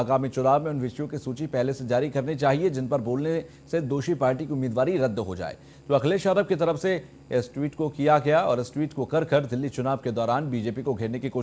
आगामी चुनाव में उन विषयों की सूची पहले से जारी करनी चाहिए जिन पर बोलने से दोषी पार्टी की उम्मीदवारी रद्द हो जाए तो अखिलेश यादव की तरफ से इस ट्वीट को किया गया और इस ट्वीट को कर कर दिल्ली चुनाव के दौरान बीजेपी को घेरने की